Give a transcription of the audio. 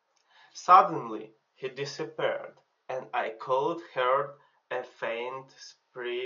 Suddenly, he disappeared, and I could hear a faint